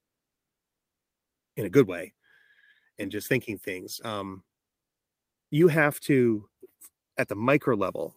in a good way and just thinking things. Um, you have to, at the micro level,